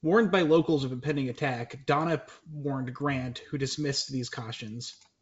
Warned by locals of impending attack, Donop warned Grant, who dismissed these cautions.